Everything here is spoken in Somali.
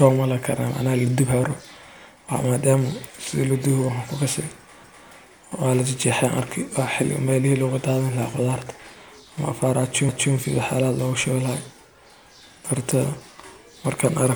choma Marka lagu daro "la dubay", weedhu waxay u noqotaa mid muujinaysa in qofkaasi oo horey u liitay haddana la dul dhigay culays kale, dhib hor leh, ama cadaadis dheeraad ah. Waa xaalad murugo